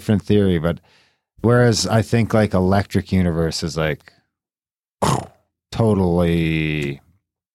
different theory, but whereas I think like electric universe is like totally